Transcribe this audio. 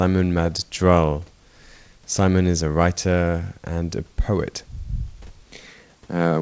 Simon Maddrell. Simon is a writer and a poet. Uh,